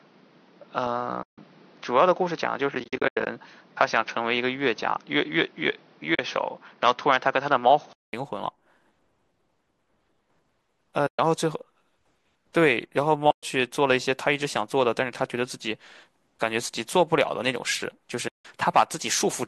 嗯、主要的故事讲的就是一个人，他想成为一个乐家乐乐乐乐手，然后突然他跟他的猫换灵魂了。呃，然后最后对，然后猫去做了一些他一直想做的，但是他觉得自己。感觉自己做不了的那种事，就是他把自己束缚